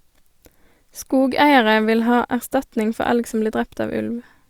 Skogeiere vil ha erstatning for elg som blir drept av ulv.